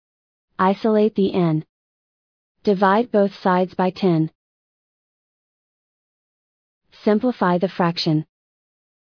Isolate the n. Divide both sides by 10. Simplify the fraction.